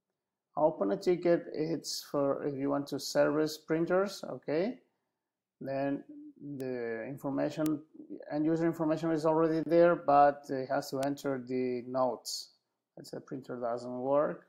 open a ticket it's for if you want to service printers okay then the information end user information is already there, but it has to enter the notes. Let's say printer doesn't work.